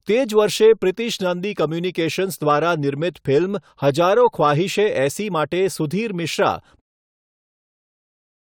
તે જ વર્ષે પ્રિતિશ નંદી કોમ્યુનિકેશન્સ દ્વારા નિર્મિત ફિલ્મ 'હજારો ખ્વાહીશે ઐસી' માટે સુધીર મિશ્રા પ્રવેશ પરીક્ષા આપી રહ્યા હતા.